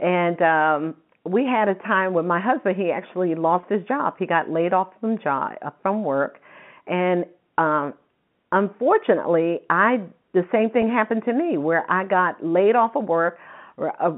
And um, we had a time when my husband he actually lost his job. He got laid off from job from work and um, unfortunately, I the same thing happened to me where I got laid off of work uh,